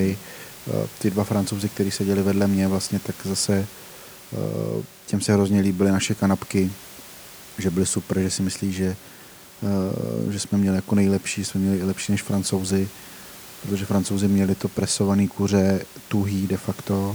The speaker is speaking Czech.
Eh, ty dva francouzi, kteří seděli vedle mě, vlastně tak zase eh, těm se hrozně líbily naše kanapky, že byly super, že si myslí, že, že jsme měli jako nejlepší, jsme měli i lepší než francouzi, protože francouzi měli to presovaný kuře tuhý de facto,